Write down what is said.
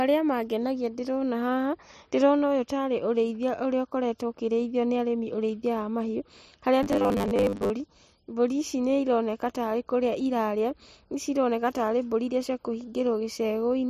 marĩa mangenagia ndĩrona haha, ndĩrona ũyũ ta arĩ ũrĩithia ũrĩa ũkoretwo ũkĩrĩithio nĩ arĩmi ũrĩithia wa mahiũ, harĩa ndĩrona nĩ mbũri, mbũri ici nĩ ironeka tarĩ kũrĩa irarĩa. Ici ironeka ta arĩ mbũri iria cia kũhingĩrwo gĩcegũ-inĩ,